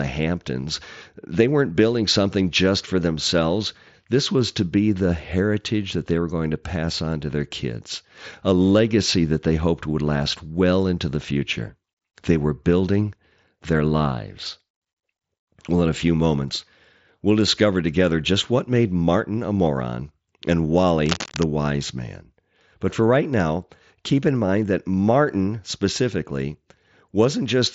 the Hamptons. They weren't building something just for themselves. This was to be the heritage that they were going to pass on to their kids, a legacy that they hoped would last well into the future. They were building their lives. Well, in a few moments, we'll discover together just what made Martin a moron and Wally the wise man. But for right now, keep in mind that Martin specifically wasn't just